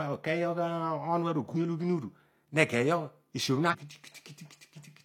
a new necruit ilo ubhin uru nogeiyogh. esiobho ki ti kiti kiti